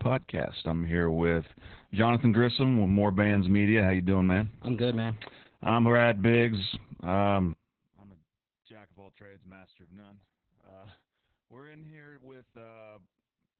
Podcast. I'm here with Jonathan Grissom with More Bands Media. How you doing, man? I'm good, man. I'm Brad Biggs. Um, I'm a jack of all trades, master of none. Uh, we're in here with uh,